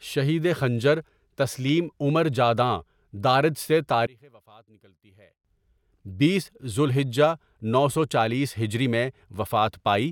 شہید خنجر تسلیم عمر جاداں دارد سے تاریخ وفات نکلتی ہے بیس ذوالحجۃ نو سو چالیس ہجری میں وفات پائی